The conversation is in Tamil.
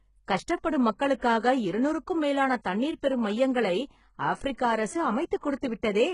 கஷ்டப்படும் மக்களுக்காக இருநூறுக்கும் மேலான தண்ணீர் பெறும் மையங்களை, ஆஃப்பிரிக்க அரசு அமைத்துக்கொடுத்துவிட்டதே..